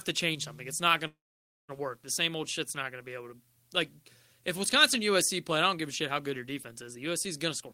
to change something. It's not gonna work. The same old shit's not gonna be able to like. If Wisconsin USC play, I don't give a shit how good your defense is. The USC is gonna score